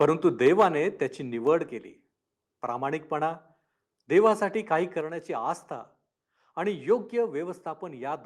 परंतु देवाने त्याची निवड केली प्रामाणिकपणा देवासाठी काही करण्याची आस्था आणि योग्य व्यवस्थापन